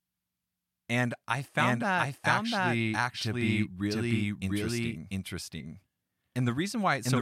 And I found that actually to be really interesting. And the